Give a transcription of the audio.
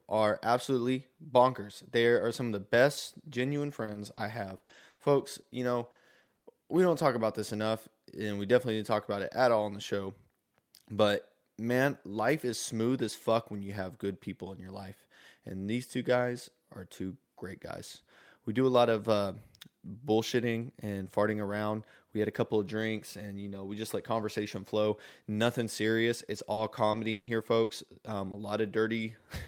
are absolutely bonkers. They are some of the best genuine friends I have. Folks, you know, we don't talk about this enough, and we definitely didn't talk about it at all on the show. But man, life is smooth as fuck when you have good people in your life. And these two guys are two great guys we do a lot of uh, bullshitting and farting around. We had a couple of drinks, and you know, we just let conversation flow. Nothing serious. It's all comedy in here, folks. Um, a lot of dirty